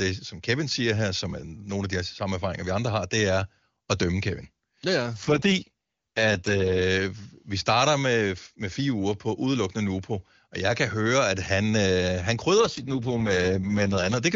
det, som Kevin siger her, som er nogle af de her samme erfaringer, vi andre har, det er at dømme Kevin. Ja, ja. Fordi at øh, vi starter med, med fire uger på udelukkende Nupo, og jeg kan høre, at han, øh, han krydrer sit Nupo med, med noget andet. Det kan